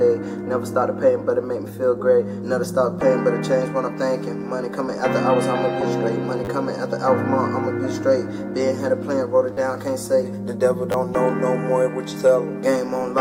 day. Never started paying, but it made me feel great. Never stopped paying, but it changed what I'm thinking. Money coming after hours, I'ma be straight. Money coming after hours, mom, I'ma be straight. Being had a plan, wrote it down, can't say. The devil don't know no more what you tell him. Game on